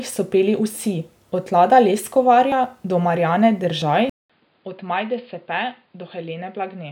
so peli vsi, od Lada Leskovarja do Marjane Deržaj, od Majde Sepe do Helene Blagne.